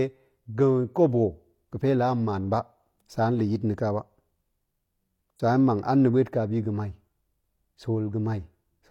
ga̱ kobo ga̱ fe la maan ba, sa hen la̱ yit na̱ ƙa ba, sa hen mang an na̱ ɓuet ƙa bi ga̱mai, sool ga̱mai,